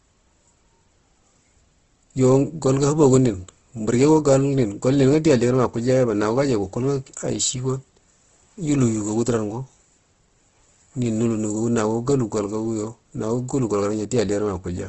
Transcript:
go golgu habagu uiu mbirgego gol uiu gol uin uga di alliganma akullyaba nago gajar gukul ug eushigo yula yu gagu durango nin nidu nugagu nago gata gol gagu mago galu gol gada wo di alliganma akilya